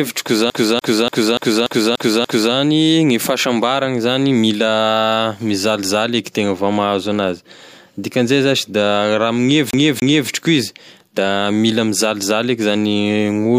zany gny fahasambarany zany mila mizalizaky eky tegna vao mahazo anazy, ny dikan'izany zash da raha amin'ny hevitrako izy, mila mizalizaly eky gn'olo